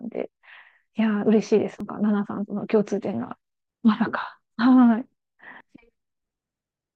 んで、いやー、嬉しいです。んか、ナナさんとの共通点が、まさか。はーい。